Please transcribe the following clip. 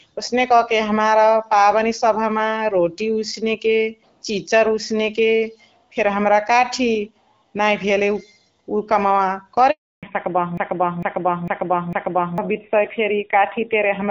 ओसने कके हमार पाबनी सबह मा रोटी उसिनके, चिचार उसिनके फेरी हमरा काठी नाही भेले उ कमवा करे सकबाहु सबह बितसाइ फेरी हमरा काठी तेने